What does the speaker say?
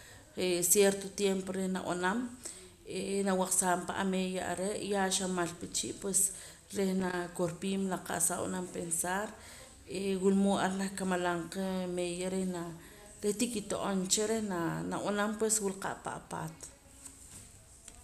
cierto tiempo reh nab'anam ee nab'aqsaap ameeya are' ya xaa mal paa chii' pues reh naa korpiim la qa'sa nab'anam pensar ee wulmood ar nah kamalam qa meeya reh naa reh tikito'oon cha reh naa nab'anam pues wula qa' pan apaat